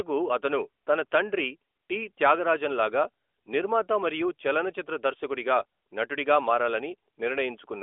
అతను తన తండ్రి టి త్యాగరాజన్ లాగా నిర్మాత మరియు చలనచిత్ర దర్శకుడిగా, నటుడిగా మారాలని నిర్ణయించుకున్నారు.